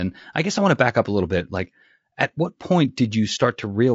And I guess I want to back up a little bit. Like, at what point did you start to realize